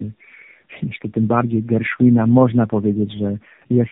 jeszcze tym bardziej Gershwina, można powiedzieć, że jest